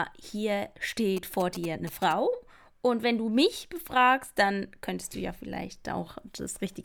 hier steht vor dir eine Frau. Und wenn du mich befragst, dann könntest du ja vielleicht auch das richtige